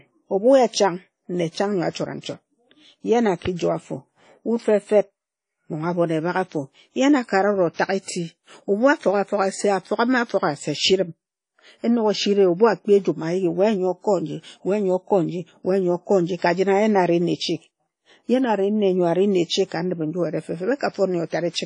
Ebhu ye chang, nne chang nyo a chora nchot. Ye na aki joe afo, wut fefeb nong abhon ebhag afo. Ye na akara wut otag eti. Ebhu afoghe afogha se afoghe ma afogha se siri m. Enog e shiri ye ebhu a kpi ejum a yigi, we nyo ko nji, we nyo ko nji, we nyo ko nji, ka jena ye na ari nne echi. Ye na ari nne yo ari nne echi ka ndip nju eyire fefeb. Eka fon nne yo tat ejing